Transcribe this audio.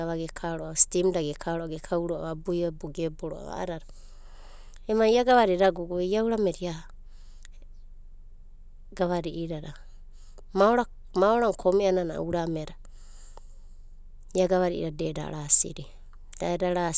gava geka ro'a stimda geka ro'ava ada gekau ro'ava abu ebo gebo ro'ava. Mai ada gavada eda gogo ia gavada i'idada. Maorana kome'a nana a'ana urame da. Ia gavada i'idada da eda rasidia, da eda